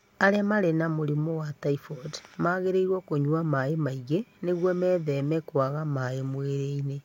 Arĩa marĩ na mũrimũ wa typhoid magĩrĩirũo kũnyua maĩ maingĩ nĩguo metheme kwaga maĩ mwĩrĩinĩ